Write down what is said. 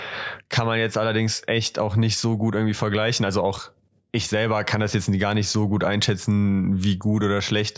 Kann man jetzt allerdings echt auch nicht so gut irgendwie vergleichen. Also auch ich selber kann das jetzt gar nicht so gut einschätzen, wie gut oder schlecht